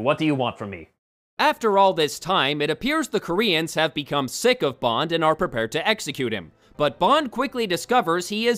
What do you want from me? After all this time, it appears the Koreans have become sick of Bond and are prepared to execute him. But Bond quickly discovers he is